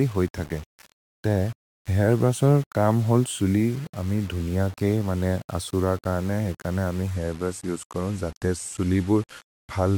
होइ थके। ते, हैर्ब्रुशर् कम्होल् सुलि अमे धुनिअ के मने असुर काने ए कने अमे हैर्ब्रुश् उसे कोरोन् जते सुलिबुर् फल्के